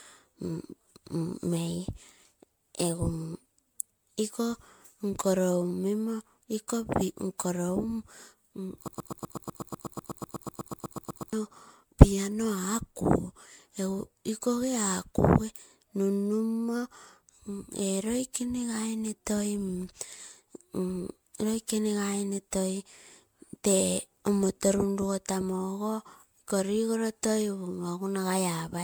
mei. Egu iko nkoro un mimo koroo un piano akuu, egu igikoge aku gee nun-nun moo ee loikenegei nee toi tee omoto nun nugotamo ogo ikoo rigolo tee ligoro upumo egu nagai ama